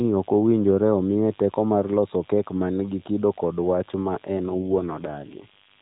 ni ok owinjore omiye teko mar loso kek ma nigi kido kod wach ma en owuon odagi.